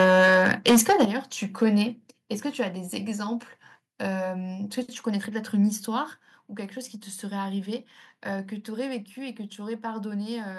Euh, est-ce que d'ailleurs tu connais, est-ce que tu as des exemples, euh, ce que tu connaîtrais peut-être une histoire ou quelque chose qui te serait arrivé, euh, que tu aurais vécu et que tu aurais pardonné,